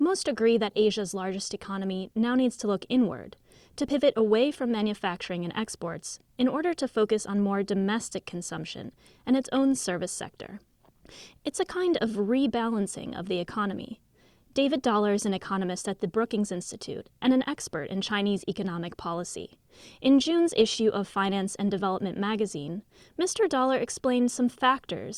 Most agree that Asia's largest economy now needs to look inward, to pivot away from manufacturing and exports in order to focus on more domestic consumption and its own service sector. It's a kind of rebalancing of the economy. David Dollar is an economist at the Brookings Institute and an expert in Chinese economic policy. In June's issue of Finance and Development magazine, Mr. Dollar explained some factors